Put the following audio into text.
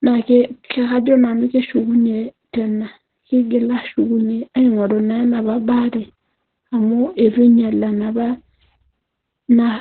naa kajo nanu keshukunye tena kigil aapuonu aing'oru naaa enapa baare amu, eitu ing'iel enapa